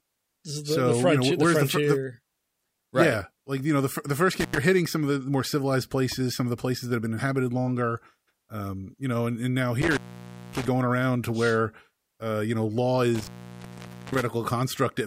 The, so the you know, the frontier. The, right. Yeah, like you know, the the first you're hitting some of the more civilized places, some of the places that have been inhabited longer. Um, you know, and, and now here, going around to where, uh, you know, law is theoretical construct at